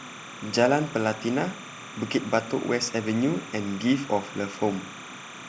Jalan Pelatina Bukit Batok West Avenue and Gift of Love Home